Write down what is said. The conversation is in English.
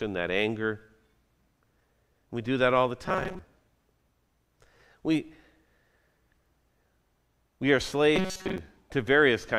that anger. We do that all the time. We, we are slaves to, to various kinds